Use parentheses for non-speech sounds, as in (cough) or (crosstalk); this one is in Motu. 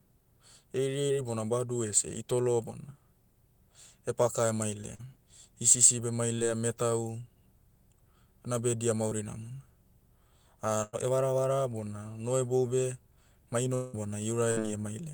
heirieiri bona badu ese hitolo bona, hepaka emailaiam. Hisisi bemailaiam metau, anabe dia mauri namona. (hesitation) no- hevaravara bona, noho hebou beh, maino bona iuraheni emailaia.